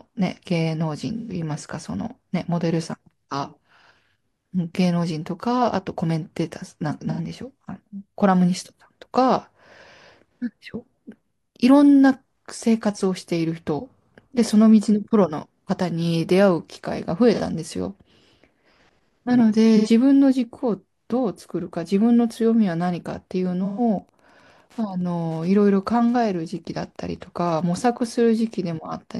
ね、芸能人いいますか、そのね、モデルさんとか、うん芸能人とか、あとコメンテーター、な、なんでしょう、あのコラムニストさんとか、なんでしょういろんな生活をしている人、で、その道のプロの方に出会う機会が増えたんですよ。なので、自分の軸をどう作るか、自分の強みは何かっていうのを、あの、いろいろ考える時期だったりとか、模索する時期でもあった